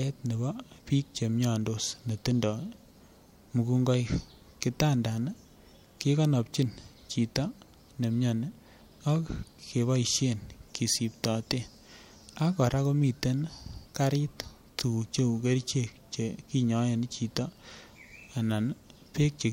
nebo bik Che miandos ne tindoi mugungoik kikonopchin chito ne mioni ak keboisien kesiptoten ak kora komiten karit tuguk cheu kerichek Che kinyaen chito anan bek Che